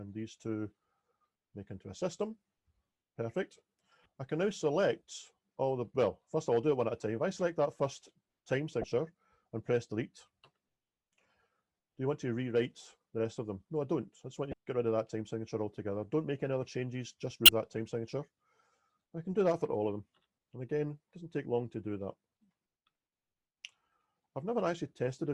and these two make into a system. Perfect. I can now select all the, well, first of all, I'll do it one at a time. If I select that first time signature and press delete. Do you want to rewrite the rest of them? No, I don't. I just want get rid of that time signature altogether. Don't make any other changes, just that time signature. I can do that for all of them. And again, it doesn't take long to do that. I've never actually tested